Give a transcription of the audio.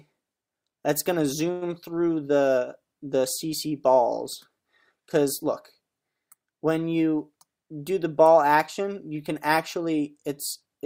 that's going to zoom through the, the CC balls. Because look, when you do the ball action, you can actually, it's